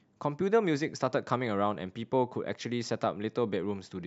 computer music started coming around and people could actually set up little bedroom